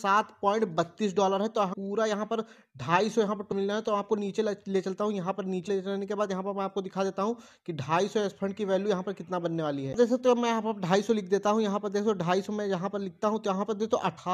सात पॉइंट बत्तीस डॉलर है तो यहाँ पूरा यहाँ पर ढाई सौ यहाँ पर मिलना है तो आपको नीचे ले चलता हूँ यहाँ पर नीचे ले जाने के बाद यहाँ पर मैं आपको दिखा देता हूँ कि ढाई सौ एस फंड की वैल्यू यहाँ पर कितना बनने वाली है जैसे तो मैं यहाँ पर ढाई सौ लिख देता हूँ यहाँ पर देखो ढाई सौ मैं यहाँ पर लिखता हूँ तो यहाँ पर दोस्तों अट्ठारह